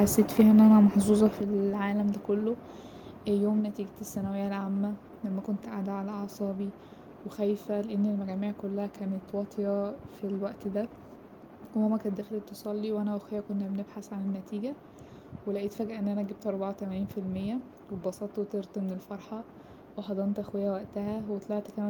حسيت فيها إني محظوظة في العالم ده كله يوم نتيجة الثانوية العامة لما كنت قاعدة على اعصابي وخايفة لأن المجاميع كلها كانت واطية في الوقت ده وماما كانت دخلت تصلي وأنا واخويا كنا بنبحث عن النتيجة ولقيت فجأة إن أنا جبت أربعة وتمانين في الميه واتبسطت وطرت من الفرحة وحضنت أخويا وقتها وطلعت كمان